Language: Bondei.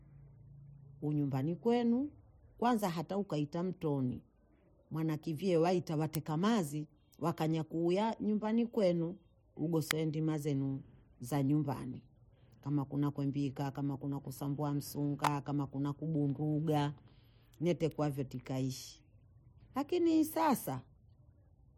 u nyumbani kwenu kwanza hata ukaita mtoni mwana kivyei waita wateka mazi wakanya uya nyumbani kwenu ugosoe ndima zenu za nyumbani kama kuna kwimbika kama kuna kusambua msunga kama kuna kubunduga netekavyo tukaishi, lakini sasa